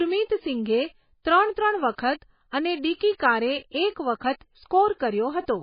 ગુરમિત સિંઘે ત્રણ ત્રણ વખત અને ડિકી કારે એક વખત સ્કોર કર્યો હતો.